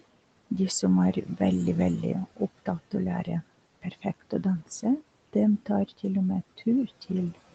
De som er veldig, veldig opptatt å lære perfekt å danse, dem tar til og med tur til